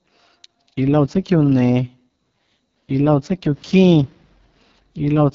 iã loúã tsùà çiúã nenå. iã loúã tsùà çiúã çínã, iã loúã